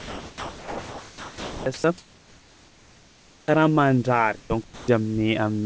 kara mandrary dônko izy amina- aminey